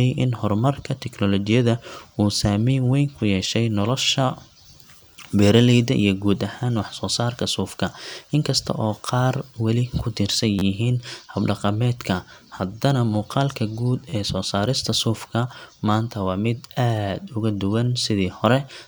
in horumarka tiknoolajiyada uu saamayn weyn ku yeeshay nolosha beeraleyda iyo guud ahaan wax-soo-saarka suufka. Inkasta oo qaar weli ku tiirsan yihiin hab dhaqameedka, haddana muuqaalka guud ee soo saarista suufka maanta waa mid aad uga duwan sidii hore,